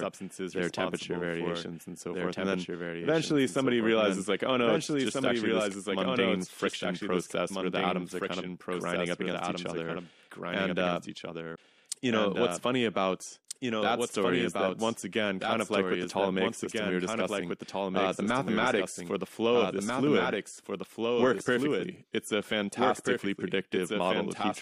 substances responsible for their temperature variations and so forth. And then eventually somebody realizes, like, oh no, it's just actually this mundane friction process where the atoms are kind of grinding up against each other. And, uh, you know, what's funny about that story is that once again, kind of like with the Ptolemaic system we were discussing, uh, the mathematics for the flow of this fluid work perfectly. It's a fantastically